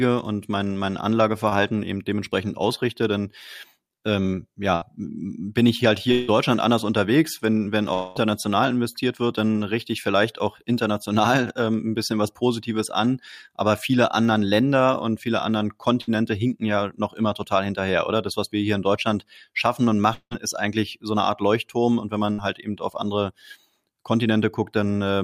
lege und mein, mein Anlageverhalten eben dementsprechend ausrichte, dann ähm, ja, bin ich halt hier Deutschland anders unterwegs. Wenn, wenn auch international investiert wird, dann richte ich vielleicht auch international ähm, ein bisschen was Positives an. Aber viele anderen Länder und viele anderen Kontinente hinken ja noch immer total hinterher, oder? Das, was wir hier in Deutschland schaffen und machen, ist eigentlich so eine Art Leuchtturm. Und wenn man halt eben auf andere Kontinente guckt, dann ähm,